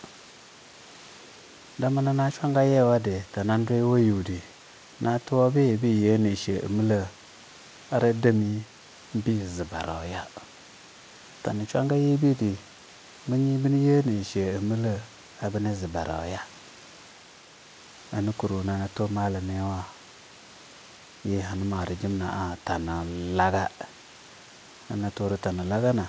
damne nani shwaga yiwudi nab tuwo bibu-baye a nishe amila adamibe zee a barauya, tani shwa ga yidi biyi biyee ani she amila demi be zee barauya arni kur nani tu-malamiwa we hani marijim naa ta ni laga arna tura tani lagana